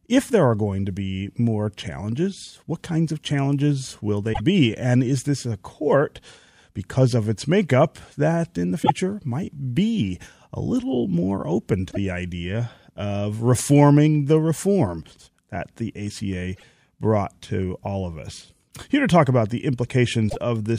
if there are going to be more challenges, what kinds of challenges will they be? And is this a court, because of its makeup, that in the future might be a little more open to the idea of reforming the reforms that the ACA brought to all of us? Here to talk about the implications of this